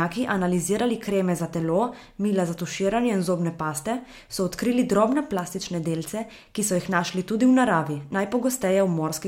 analizirali kreme za telo, mila za tuširanje in zobne paste, so odkrili drobne plastične delce, ki so jih našli tudi v naravi, najpogosteje v morskih